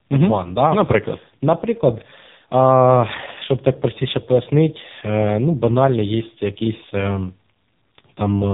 Угу. Обман, да? Наприклад. Наприклад. А, Щоб так простіше пояснити, е, ну, банально є якісь. Е, там